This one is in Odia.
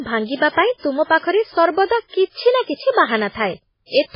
ଭାଙ୍ଗିବା ପାଇଁ ତୁମ ପାଖରେ ସର୍ବଦା କିଛି ନା କିଛି ବାହାନା ଥାଏ।